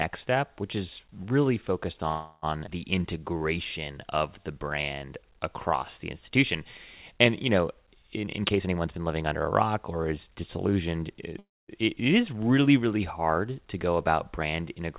next step, which is really focused on the integration of the brand across the institution. And, you know, in, in case anyone's been living under a rock or is disillusioned, it, it is really, really hard to go about brand